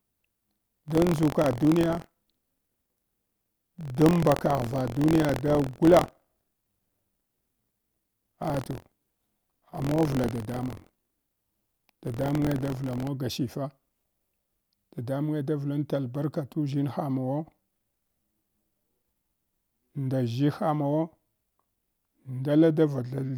damʒuka duniya, dan mbakaghiva duniya da gula ah toh amawavla dadamung. Dadamunge da vlamawa gashifa. Dadamunge da vlin tal barka tushinha mawa nda zshiha mawa ndala da